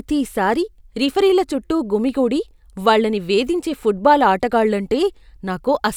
ప్రతిసారీ రిఫరీల చుట్టూ గుమికూడి వాళ్ళని వేధించే ఫుట్బాల్ ఆటగాళ్ళంటే నాకు